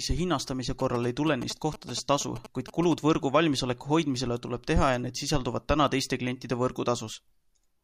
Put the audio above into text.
põhise hinnastamise korral ei tule neist kohtadest tasu, kuid kulud võrgu valmisoleku hoidmisele tuleb teha ja need sisalduvad täna teiste klientide võrgutasus.